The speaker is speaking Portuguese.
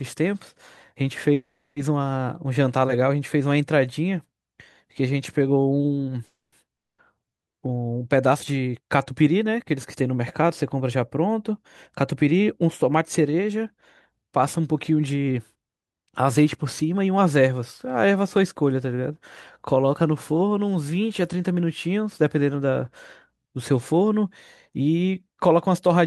esses tempos. A gente fez uma, um jantar legal, a gente fez uma entradinha, que a gente pegou um. um pedaço de catupiry, né? Aqueles que tem no mercado, você compra já pronto. Catupiry, uns tomates cereja, passa um pouquinho de azeite por cima e umas ervas. A erva é sua escolha, tá ligado? Coloca no forno uns 20 a 30 minutinhos, dependendo da, do seu forno, e coloca umas torradinhas